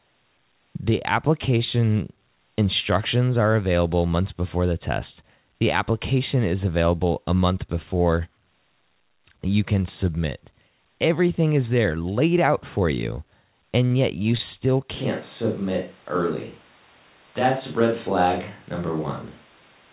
The application instructions are available months before the test. The application is available a month before you can submit. Everything is there laid out for you, and yet you still can't submit early. That's red flag number one. But the